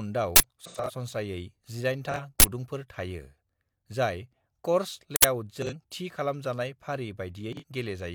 आव सरासनस्रायै 18 था गुदुंफोर थायो जाय कर्स लेआउटजों थि खालामजानाय फारि बायदियै गेले